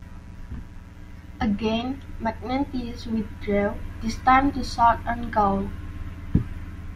Again, Magnentius withdrew, this time to southern Gaul.